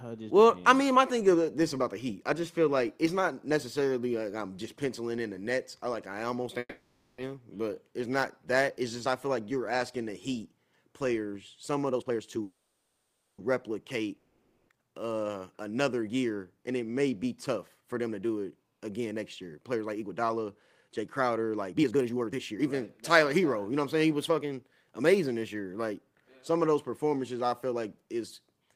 Uh, well, depends. I mean, my thing is this about the Heat. I just feel like it's not necessarily like I'm just penciling in the Nets. I like I almost am, but it's not that. It's just I feel like you're asking the Heat players, some of those players, to replicate uh, another year, and it may be tough for them to do it again next year. Players like Iguodala, Jae Crowder, like be as good as you were this year. Even right. Tyler Herro, you know what I'm saying? He was fucking amazing this year. Like some of those performances, I feel like is